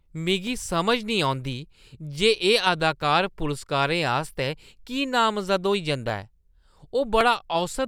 मिगी समझ नेईं औंदी जे ओह् अदाकार पुरस्कारें आस्तै की नामजद होई जंदा ऐ। ओह् बड़ा औसत